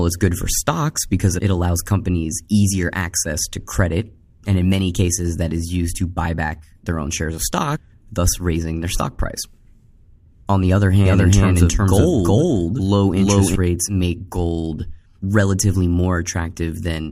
it's good for stocks because it allows companies easier access to credit, and in many cases, that is used to buy back their own shares of stock, thus raising their stock price. On the other hand, in terms of gold, low interest rates make gold relatively more attractive than